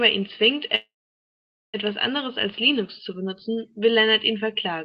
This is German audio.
ihn zwingt, etwas anderes als Linux zu benutzen, will Lennart ihn verklagen,